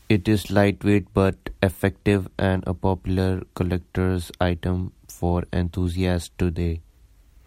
It is light-weight but effective, and a popular collector's item for enthusiasts today.